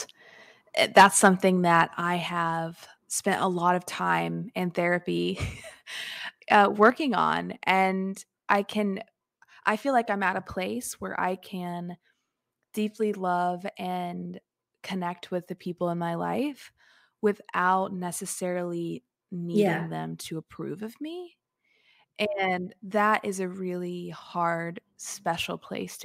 eh, that's something that I have spent a lot of time in therapy uh, working on and I can I feel like I'm at a place where I can deeply love and connect with the people in my life without necessarily needing yeah. them to approve of me. And that is a really hard, special place to